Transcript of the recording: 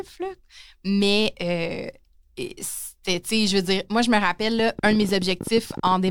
mais euh, c'était, je veux dire, moi, je me rappelle, un de mes objectifs en